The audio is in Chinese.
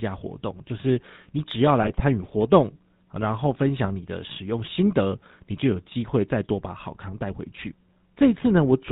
加活动，就是你只要来参与活动，然后分享你的使用心得，你就有机会再多把好康带回去。这一次呢，我准